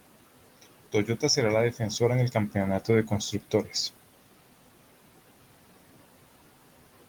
Toyota será la defensora en el campeonato de constructores.